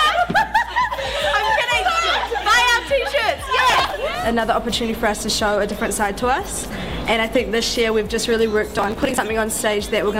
another opportunity for us to show a different side to us. And I think this year we've just really worked on putting something on stage that we're